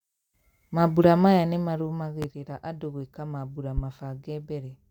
Mambũra maya nĩmarũmagĩrĩra andu gwĩka mambũra mabange mbere.